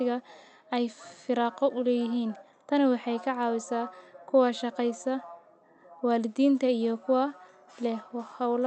ay firaqo u leyihin, tani waxay kacawisaah kuwa shaqeystah , walidinta iyo kuwa leh howla